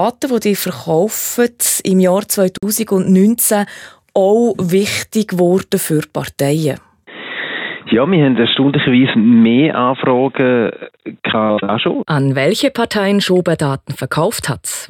Daten, die die verkaufen, im Jahr 2019 auch wichtig geworden für die Parteien? Ja, wir haben erstaunlicherweise mehr Anfragen gehabt. An welche Parteien Schober Daten verkauft hat,